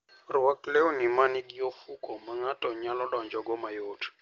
Rwak lewni ma nigi ofuko ma ng'ato nyalo donjogo mayot.